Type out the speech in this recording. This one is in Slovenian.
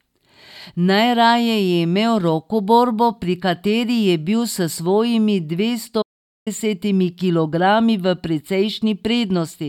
Najraje je imel rokoborbo, pri kateri je bil s svojimi dvestopetdesetimi kilogrami v precejšnji prednosti.